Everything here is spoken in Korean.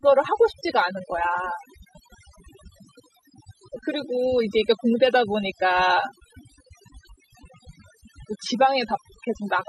이거를 하고 싶지가 않은 거야. 그리고 이제 이게 공대다 보니까 또 지방에 다 계속 나가,